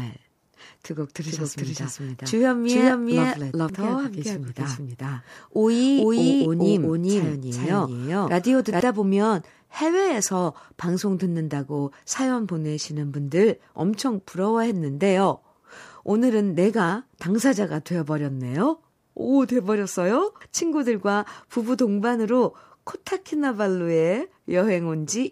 두 곡 들으셨습니다. 주현미의 러브레터 함께하고 계십니다. 5255님 사연이에요. 라디오 듣다 보면 해외에서 방송 듣는다고 사연 보내시는 분들 엄청 부러워했는데요. 오늘은 내가 당사자가 되어버렸네요. 오, 돼버렸어요? 친구들과 부부 동반으로 코타키나발루에 여행 온 지